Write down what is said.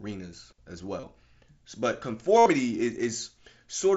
arenas as well. So, but conformity is, is sort